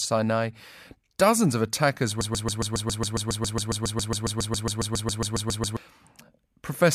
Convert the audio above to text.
Sinai. Dozens of attackers were Professor